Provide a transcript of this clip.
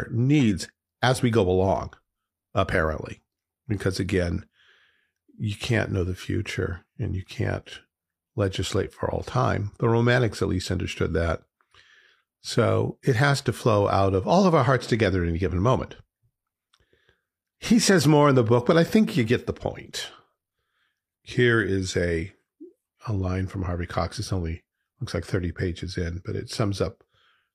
needs as we go along, apparently because again, you can't know the future and you can't legislate for all time. The Romantics at least understood that. So it has to flow out of all of our hearts together at any given moment. He says more in the book, but I think you get the point. Here is a, a line from Harvey Cox. It's only looks like 30 pages in, but it sums up